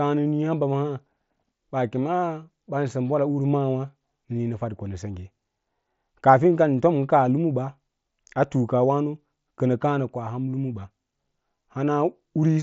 kaã nə niĩ hamba maa ɓaa ken ǎǎ bari sən ɓolko urwa magwǎ nə niĩ nə faɗ ko nə sengge kaafinka ən tom ən kaa lamuɓa a tuukawǎno kə nə kaã nə koa ham lumuba haha u risi